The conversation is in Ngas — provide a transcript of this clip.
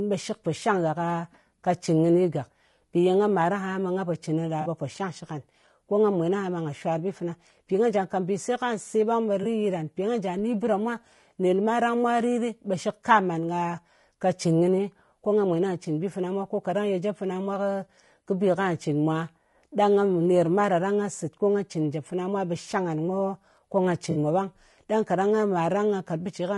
ɓe shɨk pò shang gha ka cɨn kɨnɨ gàk. Mpì ye nga mar aha, ɓe nga po cɨn kɨnɨ ɗa ɓe shɨk po shang ngha ka cɨn kɨni gàk. Mpì ye nga mar aha, ɓe nga pò cɨn kɨnɨ ɗa, ɓe po shangshɨk ngan, ko nga mwen aha ɓà shwar bi fana. Mpì nga jà ka mbìse kwà se ɓang ɓe rit yitɗàn, mpì nga ja ni bɨ ɗa mwa ner lɨmar ɗang mwa rit ɗɨ, ɓe shɨk kam ngan ka cɨn kɨnɨ, ko nga mwen ko nga cɨn bi fana mwa. Ko kaɗang ye jep fana mwa kɨ bi kwà cɨn mwa, ɗang ngan ka ner kɨ mar ɗa ɗang nga sɨt ko nga cɨn jèp fana mwa, ɓe shang ngan ko nga cɨn mwa ɓang. Ɗang kaɗang nga màr ɗang nga ka bɨ ce ka